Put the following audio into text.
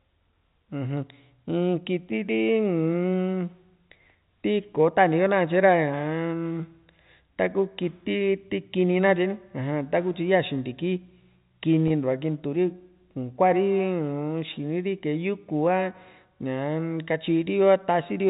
uju in kiti li uun tikoo ta´ni ha nakatye ra ñaa taku kiti ti kini na katye ni ña tyi ni aja tyi ya taku xintiki kini ntua kinitu i´kuari xini ri kee yuku a ñaa katyiri yo a tasiri yo